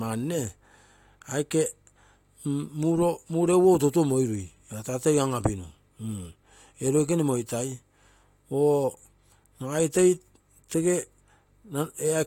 mani nne aike mereugu ogo toutou moirui taa tee an-apinu ee loi kene moitai or nagai toi tege ee aike